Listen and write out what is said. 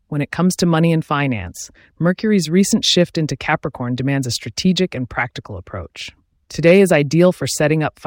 When it comes to money and finance, Mercury's recent shift into Capricorn demands a strategic and practical approach. Today is ideal for setting up